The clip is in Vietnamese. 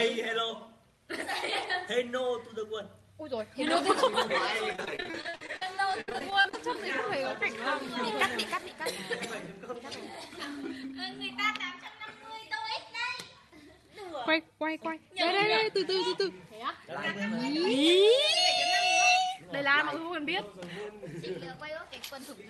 hello hello to the world ui rồi, hello to the world Hello to the world Trong này không thấy có cảnh nào Bị cắt, bị cắt, bị cắt ừ, Người ta 850 đô ít đây Quay, quay, quay Đây, đây, đây, từ từ, từ từ Thế á? Dạ, Ý Lan mọi người cần biết Chị ờ, quay ước cái quần thủng